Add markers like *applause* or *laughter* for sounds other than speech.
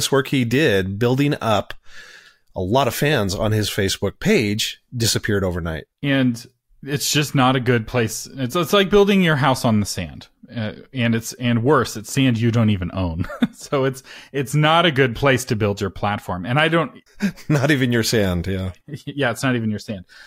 this work he did building up a lot of fans on his Facebook page disappeared overnight. And it's just not a good place. It's it's like building your house on the sand, uh, and it's and worse it's sand you don't even own *laughs* so it's it's not a good place to build your platform and i don't *laughs* not even your sand yeah *laughs* yeah it's not even your sand